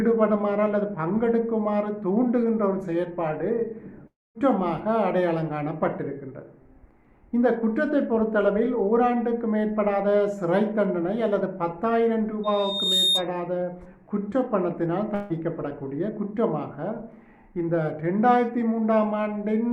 ஈடுபடுமாறு அல்லது பங்கெடுக்குமாறு தூண்டுகின்ற ஒரு செயற்பாடு குற்றமாக அடையாளம் காணப்பட்டிருக்கின்றது இந்த குற்றத்தை பொறுத்தளவில் ஓராண்டுக்கு மேற்படாத சிறை தண்டனை அல்லது பத்தாயிரம் ரூபாவுக்கு மேற்படாத குற்றப்பணத்தினால் தண்டிக்கப்படக்கூடிய குற்றமாக இந்த ரெண்டாயிரத்தி மூன்றாம் ஆண்டின்